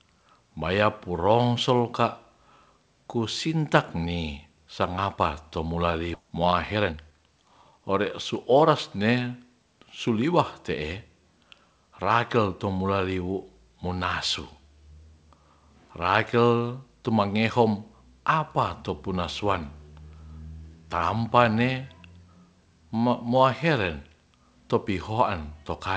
bayapurongsol ka kusintak ni sangapa tomulawewu moaheren ore su ores ne suliwah te'e rakel tumulawewu munasu rakel tumangehom apatu punasoan taampane moaheren topihoan tokanen